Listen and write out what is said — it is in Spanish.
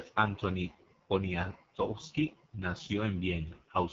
Antoni Poniatowski nació en Viena, Austria.